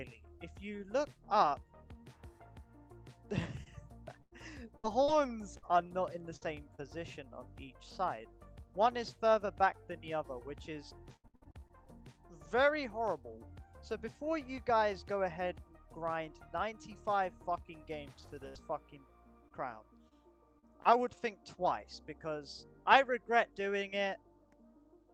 if you look up, the horns are not in the same position on each side. One is further back than the other, which is very horrible. So before you guys go ahead and grind 95 fucking games for this fucking crown, I would think twice because I regret doing it.